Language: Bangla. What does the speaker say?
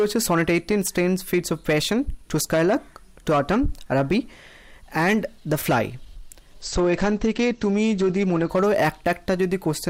রয়েছে sonnet eighteen strange fits of passion to skylark to autumn রাবি অ্যান্ড দ্য ফ্লাই সো এখান থেকে তুমি যদি মনে করো একটা একটা যদি কোশ্চেন্স